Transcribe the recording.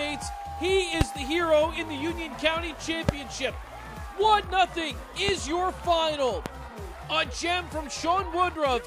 He is the hero in the Union County Championship. 1 0 is your final. A gem from Sean Woodruff